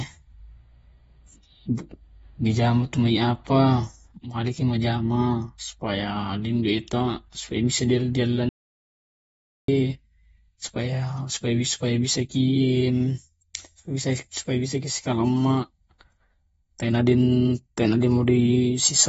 bijang tumai apa, maliki majama supaya den duita supaya bisa diallian kande supaya supaya supaya bisaki eh supaya bisaki sikalamma. Tena den tena den mudae